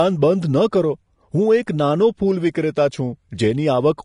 બંધ ન કરો. હું એક નાનો ફૂલ વિક્રેતા છું, જેની આવક